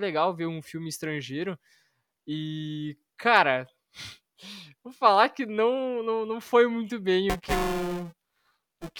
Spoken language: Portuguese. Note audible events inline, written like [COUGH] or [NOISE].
legal ver um filme estrangeiro. E, cara, [LAUGHS] vou falar que não, não, não foi muito bem o que eu o que